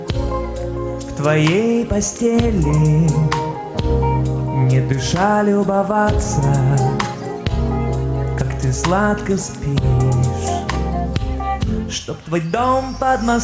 в твоей постели, не дыша любоваться, как ты сладко спишь, чтоб твой дом